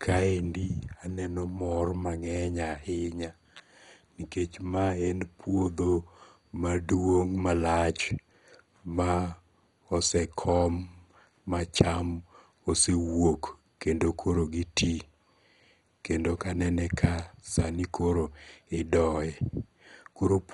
Ka endi aneno mor mang'eny ahinya nikech ma en puodho maduong' malach ma osekom ma cham osewuok kendo koro giti. Kendo kanenene ka sani koro idoye. Koro